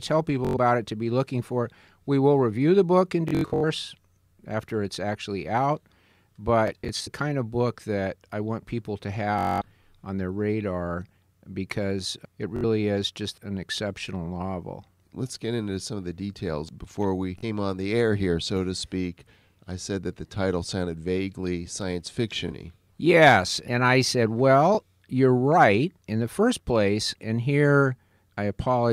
to tell people about it to be looking for. It. We will review the book in due course after it's actually out, but it's the kind of book that I want people to have on their radar because it really is just an exceptional novel. Let's get into some of the details before we came on the air here, so to speak. I said that the title sounded vaguely science fictiony. Yes, and I said, well, you're right in the first place, and here I